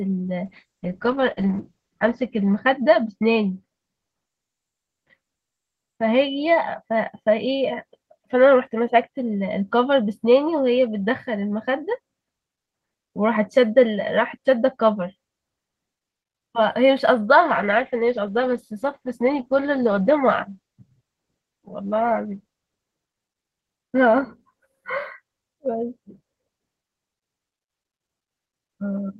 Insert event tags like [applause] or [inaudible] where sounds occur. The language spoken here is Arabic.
ال- الكفر ال- امسك المخده بسناني فهي ف- فايه فانا رحت مسكت ال- الكفر بسناني وهي بتدخل المخده وراحت شاده ال- راحت شاده الكفر فهي مش قصدها انا عارفه ان هي مش قصدها بس صف سناني كله اللي قدامه وقع والله العظيم [laughs] آه. بس.